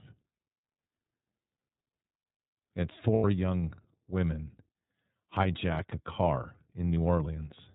At four young women hijack a car in New Orleans